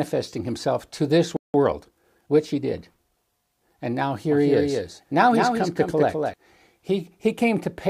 manifesting himself to this world, which he did. And now here he is. Now he's come to collect. He, he came to